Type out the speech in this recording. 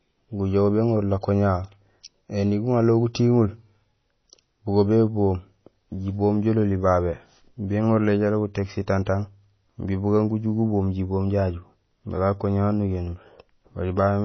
gujoow béŋerul akoña hahu. Ēni guŋanlool gutiiŋul, bugo béboom jiboom jololi babé, bugo béŋorul ajalo gutéék sitantang imbi bugaan guju guboom jiboom jaju bala akoña hahu anogénul. Oli babé